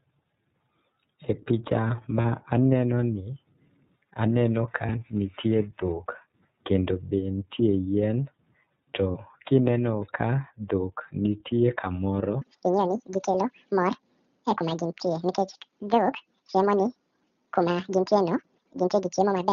E picha ma aneno ni, aneno ka nitie dhok kendo be ntie yien. To kineno ka dhok nitie kamoro, ing'eyo ni gikelo mor e kuma gintie. Nikech dhok siemo ni kuma gintie no, gin tie gi chiemo maber.